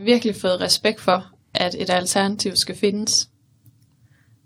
virkelig fået respekt for, at et alternativ skal findes.